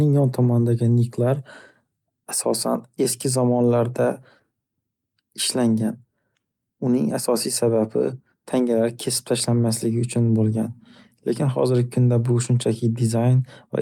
yon tomonidagi niklar asosan eski zamonlarda ishlangan. Uning asosiy sababi tangalar kesib tashlanmasligi uchun bo’lgan. Lekin hozirgi kunda bu shunchaki dizayn va